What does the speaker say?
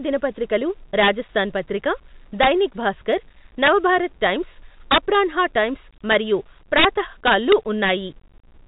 దినపత్రికలు Rajasthan Patrika, Dainik Bhaskar, Navbharat Times, అప్రాన్హా Times మరియు ప్రాతహ్కాల్లు ఉన్నాయి.